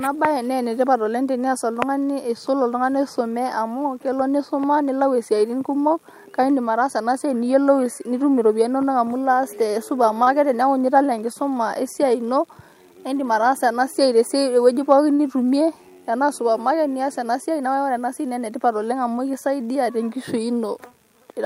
ena bae naa enetipat oleng' teneas oltung'ani aisul oltung'ani oisume amu kelo nisuma nilau esiaitin kumok kake idim ataasa ena siai niyielou, nitum iropiyiani inonok amu I'll aas te supermarket teneeku ninye etala enkisuma esiai ino naa iidim ataasa ena siai tewueji pooki nitumie tenaa supermarket niasie neeku ore ena siai naa ene tipat oleng' amu keisaidia tenkishui ino ira